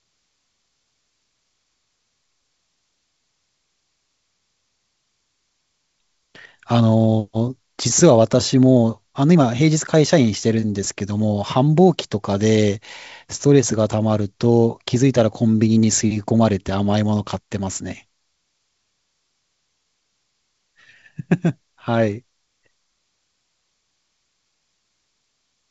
あの、実は私も、あの今平日会社員してるんですけども、繁忙期とかでストレスが溜まると気づいたらコンビニに吸い込まれて甘いもの買ってますね。はい。